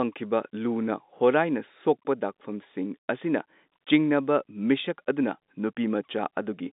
ꯐꯪꯈꯤꯕ ꯂꯨꯅ ꯍꯣꯔꯥꯏꯅ ꯁꯣꯛꯄ ꯗꯥꯛꯐꯝꯁꯤꯡ ꯑꯁꯤꯅ ꯆꯤꯡꯅꯕ ꯃꯤꯁꯛ ꯑꯗꯨꯅ ꯅꯨꯄꯤꯃꯆꯥ ꯑꯗꯨꯒꯤ